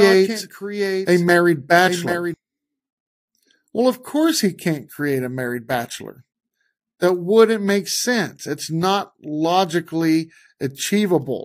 God can't create a married bachelor. Well, of course, he can't create a married bachelor. That wouldn't make sense. It's not logically achievable.